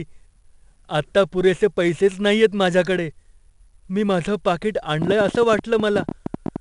आत्ता पुरेसे पैसेच नाहीयेत माझ्याकडे, मी माझं पाकीट आणलंय असं वाटलं मला.